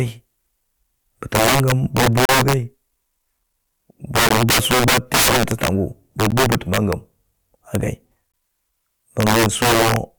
bətəm ba gəm ba bʊʊwa gai, wai ba sʊ ba tɨya dʊntə ta gʊ ba bʊʊ bətəm ba gəm a gai. Bəgə sʊwe mo